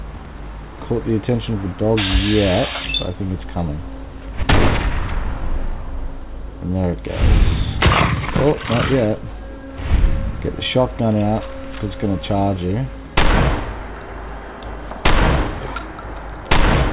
caught the attention of the dog yet, but I think it's coming. And there it goes. Oh, not yet. Get the shotgun out, because it's going to charge you.